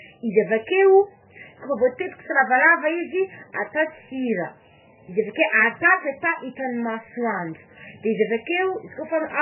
izy avakeo kôfa votetika tsilavalava izy atao sira izy avakeo atapy atapy itan'ny masoandro de izy avakeo izy ko